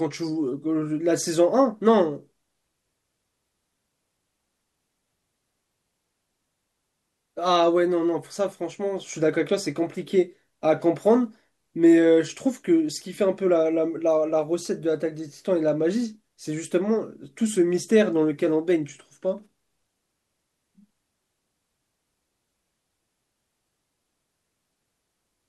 quand tu vois la saison un Non. Ah ouais, non, non, ça franchement, je suis d'accord avec toi, c'est compliqué à comprendre, mais euh, je trouve que ce qui fait un peu la, la, la, la recette de l'attaque des Titans et la magie, c'est justement tout ce mystère dans lequel on baigne, tu trouves pas?